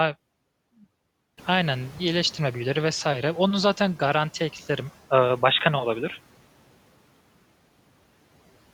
rahip aynen iyileştirme büyüleri vesaire. Onu zaten garanti eklerim. Ee, başka ne olabilir?